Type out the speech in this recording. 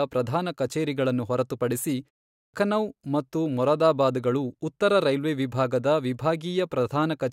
ಪ್ರಧಾನ ಕಚೇರಿಗಳನ್ನು ಹೊರತುಪಡಿಸಿ, ಲಖನೌ ಮತ್ತು ಮೊರಾದಾಬಾದಗಳು ಉತ್ತರ ರೈಲ್ವೆ ವಿಭಾಗದ ವಿಭಾಗೀಯ ಪ್ರಧಾನ